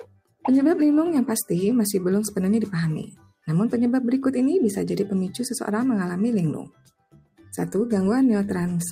Penyebab linglung yang pasti masih belum sepenuhnya dipahami. Namun penyebab berikut ini bisa jadi pemicu seseorang mengalami linglung. 1. Gangguan neurotransmisi.